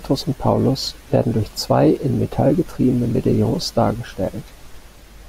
Petrus und Paulus werden durch zwei in Metall getriebene Medaillons dargestellt.